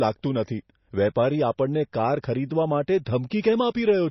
લાગતું નથી. વેપારી આપણને કાર ખરીદવા માટે ધમકી કેમ આપી રહ્યો